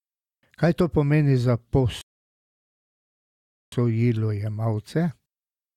Kaj to pomeni za posojilojemalce?